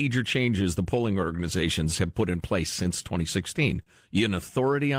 major changes the polling organizations have put in place since 2016? You an authority